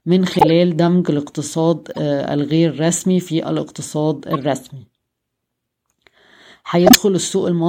من خلال دمج الاقتصاد آه، الغير رسمي في الاقتصاد الرسمي هيدخل السوق